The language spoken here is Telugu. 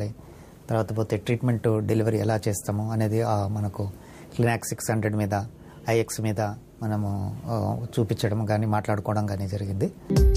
తర్వాత పోతే ట్రీట్మెంట్ డెలివరీ ఎలా చేస్తాము అనేది మనకు క్లినాక్ సిక్స్ హండ్రెడ్ మీద ఐఎక్స్ మీద మనము చూపించడం కానీ మాట్లాడుకోవడం కానీ జరిగింది